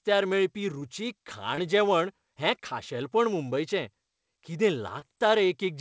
रस्त्यार मेळपी रुचीक खाण जेवण हें खाशेलपण मुंबयचें. कितें लागता रे एकेक